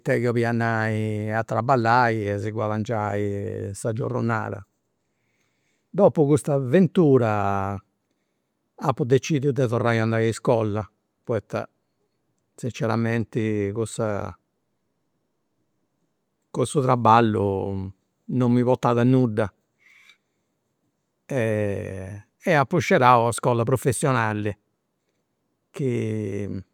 it'est chi 'olliat nai a traballai e a si guadangiai sa giornada. Dopu cust'avventura apu decidiu de torrai andai a iscola, poita sinceramenti cussu traballu non mi portat a nudda e apu scerau una iscola professionali chi